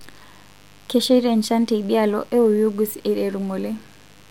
kesheita enchan teidialo e Oyugis eiteru ngole